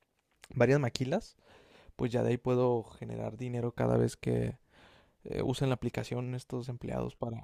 varias maquilas, pues ya de ahí puedo generar dinero cada vez que eh, usan la aplicación estos empleados para,